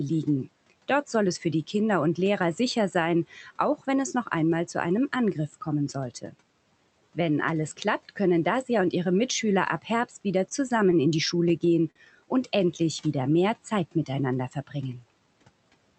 liegen. Dort soll es für die Kinder und Lehrer sicher sein, auch wenn es noch einmal zu einem Angriff kommen sollte. Wenn alles klappt, können Dasia und ihre Mitschüler ab Herbst wieder zusammen in die Schule gehen und endlich wieder mehr Zeit miteinander verbringen